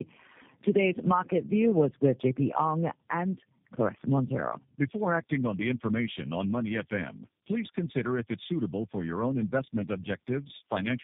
Today's market view was with JP Ong and Claressa Monteiro. Before acting on the information on Money FM, please consider if it's suitable for your own investment objectives, financial